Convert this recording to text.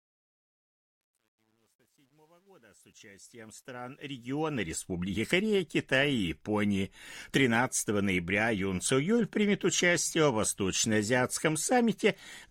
действует с 1997 года с участием стран региона Республики Корея, Китая и Японии. 13 ноября Юн Цо Юль примет участие в Восточно-Азиатском саммите,